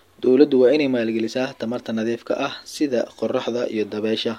Dawladdu waa inay maalgelisaa tamarta nadiifka ah sida qoraxda iyo dabaysha.